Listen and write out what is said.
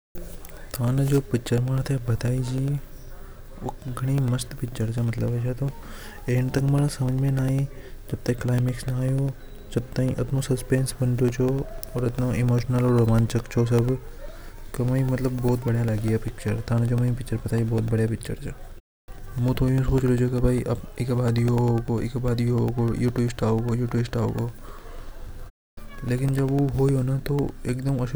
थाने जो मै पिक्चर बताई व गनी अच्छी पिक्चर च एंड तक मेंने समझ में नि आइ जन तक क्लाइमेक्स न आयो। जब तक अतनु सस्पेंस बन रायो च की में बहुत बढ़िया लगी या पिक्चर जो मै पिक्चर बताई व बहुत बढ़िया पिचर चूमा तो यो सोच रायो तो की एक। के बाद यो होवेगो यो हाइवेगो यो ट्विस्ट होवेगो यो होवेगो लेकिन जब वो होया न तो व